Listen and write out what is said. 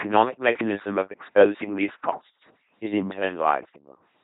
economic mechanism of exposing these costs is internalizing them.